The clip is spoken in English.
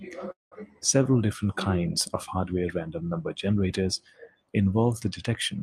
Several different kinds of hardware random number generators involve the detection